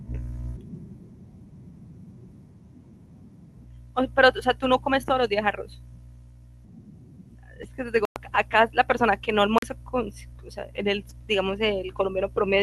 O, pero, o sea, tú no comes todos los días arroz. Es que te digo, acá, acá, la persona que no almuerza con, o sea, en el, digamos, el colombiano promedio,